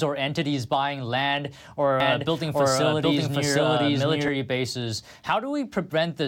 or entities buying land or uh, building facilities near uh, military bases, how do we prevent